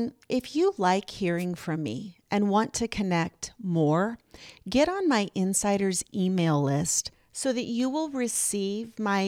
if you like hearing from me and want to connect more, get on my insiders email list so that you will receive my